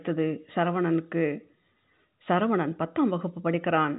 அடித்தது சரவணனுக்கு சரவணன் பத்தாம் வகுப்பு படிக்கிறான்